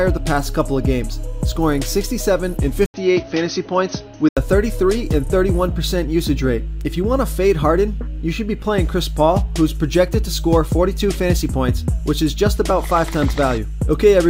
the past couple of games scoring 67 and 58 fantasy points with a 33 and 31% usage rate. If you want to fade Harden, you should be playing Chris Paul, who's projected to score 42 fantasy points, which is just about 5 times value. Okay